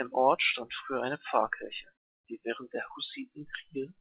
Im Ort stand früher eine Pfarrkirche, die während der Hussitenkriege